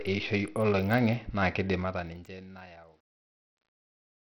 eishoi oloingange na kindim ata ninche nayau keratoconus.